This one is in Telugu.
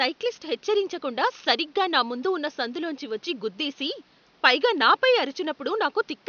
సైక్లిస్ట్ హెచ్చరించకుండా సరిగ్గా నా ముందు ఉన్న సందులోంచి వచ్చి గుద్దేసి, పైగా నాపై అరిచినప్పుడు నాకు